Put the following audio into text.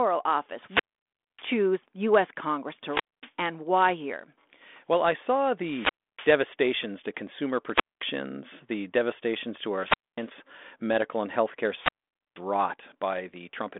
office. choose U.S. Congress to and why here? Well, I saw the devastations to consumer protections, the devastations to medical, and healthcare wrought by the Trump